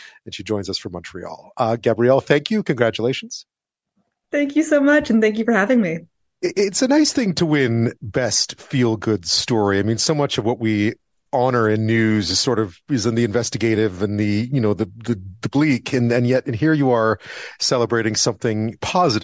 and she joins us from Montreal. Uh, Gabrielle, thank you. Congratulations. Thank you so much. And thank you for having me. It's a nice thing to win best feel good story. I mean, so much of what we honor in news is sort of is in the investigative and the you know the the, the bleak and and yet and here you are celebrating something positive